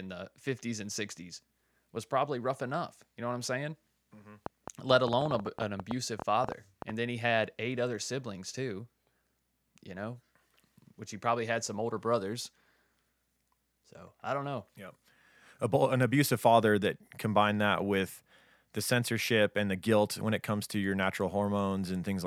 in the 50s and 60s was probably rough enough. You know what I'm saying? Mm-hmm. Let alone a, an abusive father. And then he had eight other siblings too, you know, which he probably had some older brothers. So I don't know. Yep. an abusive father that combined that with the censorship and the guilt when it comes to your natural hormones and things